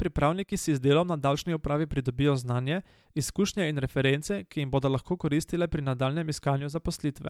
pripravniki si z delom na davčni upravi pridobijo znanje, izkušnje in reference, ki jim bodo lahko koristile pri nadaljnjem iskanju zaposlitve.